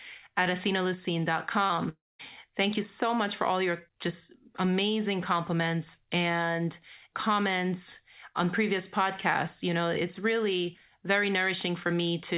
at athenalucine.com. Thank you so much for all your just amazing compliments and comments on previous podcasts. You know, it's really very nourishing for me